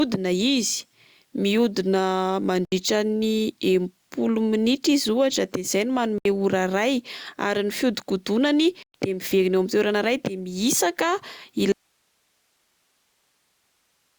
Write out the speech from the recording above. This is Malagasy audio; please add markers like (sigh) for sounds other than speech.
miodina izy miodina (hesitation) mandritra ny enim-polo minitra izy ohatra de izay no manome hora iray. Ary ny fiodikodonany de miverina eo amin'ny toerana iray de mihisaka